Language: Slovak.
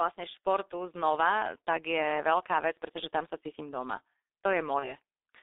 vlastne športu znova, tak je veľká vec, pretože tam sa cítim doma to je moje.